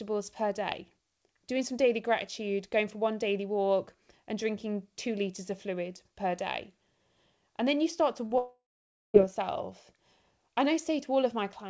vegetables per day, doing some daily gratitude, going for one daily walk, and drinking two litres of fluid per day. And then you start to work yourself and I say to all of my